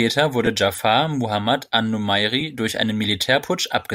später wurde Dschafar Muhammad an-Numairi durch einen Militärputsch